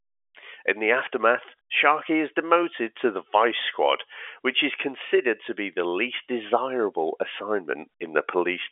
In the aftermath, Sharky is demoted to the Vice Squad, which is considered to be the least desirable assignment in the police